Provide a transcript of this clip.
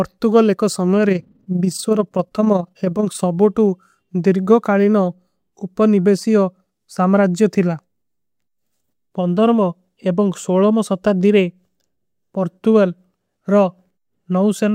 ପର୍ତୁଗଲ ଏକ ସମଯରେ ବିଶ୍ଵରୋ ପ୍ରତ୍ତମୋ ଏବଂଗ ସବୋଟୁ ଦିର୍ଗୋ କାଲିନୋ। ଉପନିବେସିଯୋ ସାମରାଜ୍ଯୋ ଥିଲା ପନ୍ଧରମୋ ଏବଂଗ ସୋଲୋମୋ ସତ୍ତା ଦିରେ। ପର୍ତୁଗଲ ରୋ ନୌସେନା